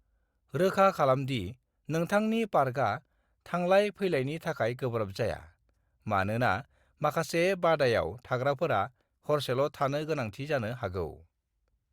"रोखा खालामदि नोंथांनि पार्कआ थांलाय-फैलायनि थाखाय गोब्राब जाया, मानोना माखासे बादायाव थाग्राफोरा हरसेल' थानो गोनांथि जानो हागौ।"